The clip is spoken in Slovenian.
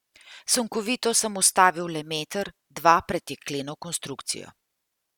Sunkovito sem ustavil le meter, dva pred jekleno konstrukcijo.